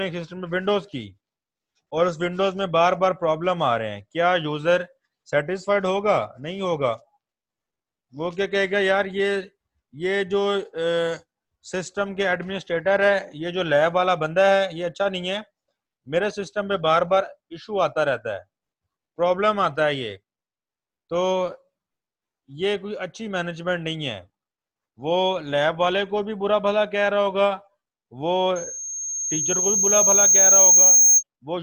एक सिस्टम में विंडोज की और उस विंडोज में बार बार प्रॉब्लम आ रहे हैं क्या यूजर सेटिस्फाइड होगा नहीं होगा वो क्या कहेगा यार ये ये जो सिस्टम के एडमिनिस्ट्रेटर है ये जो लैब वाला बंदा है ये अच्छा नहीं है मेरे सिस्टम में बार बार इशू आता रहता है प्रॉब्लम आता है ये तो ये कोई अच्छी मैनेजमेंट नहीं है वो लैब वाले को भी बुरा भला कह रहा होगा वो टीचर को भी बुरा भला कह रहा होगा वो